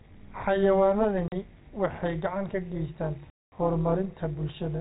Xayawaanadani waxay gacan ka geystaan ??horumarinta bulshada.